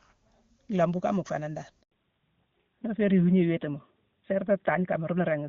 nlambu kama féé nangh dan. Ni mu féérine iwiigne iwiitima, sértane tangne kama runa